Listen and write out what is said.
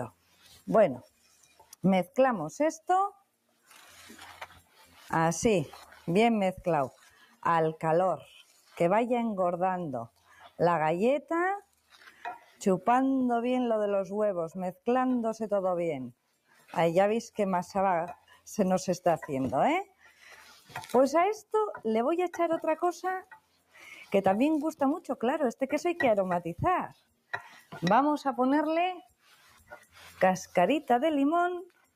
Bueno, mezclamos esto así, bien mezclado, al calor, que vaya engordando la galleta, chupando bien lo de los huevos, mezclándose todo bien. Ahí ya veis que masa se nos está haciendo, ¿eh? Pues a esto le voy a echar otra cosa que también gusta mucho, claro, este queso hay que aromatizar. Vamos a ponerle cascarita de limón,